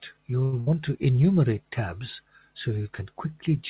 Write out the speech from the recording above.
you'll want to enumerate tabs so you can quickly